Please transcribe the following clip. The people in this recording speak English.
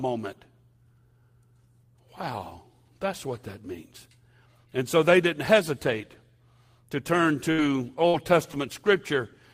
moment. Wow, that's what that means. And so they didn't hesitate to turn to Old Testament scripture